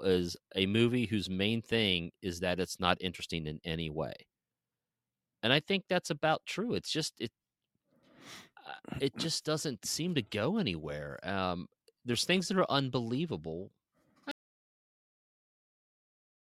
as a movie whose main thing is that it's not interesting in any way. And I think that's about true. It's just, it, uh, it just doesn't seem to go anywhere. Um, there's things that are unbelievable I